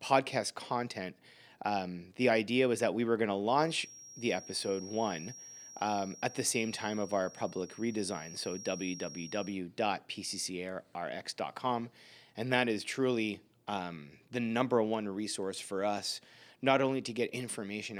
podcast content, um, the idea was that we were going to launch the episode one um, at the same time of our public redesign. So www.pccaRx.com, and that is truly um, the number one resource for us not only to get information